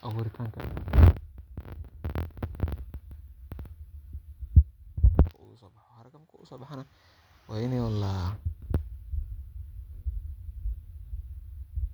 haraka ayu sobaxaya waa ini cunto lagu